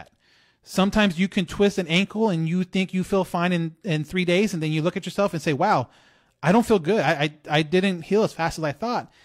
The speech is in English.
Sometimes you can twist an ankle and you think you feel fine in, in three days, and then you look at yourself and say, wow, I don't feel good. I, I, I didn't heal as fast as I thought.